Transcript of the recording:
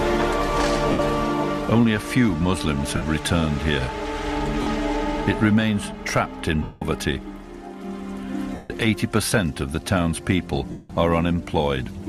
Only a few Muslims have returned here. It remains trapped in poverty and 80% of the town's people are unemployed.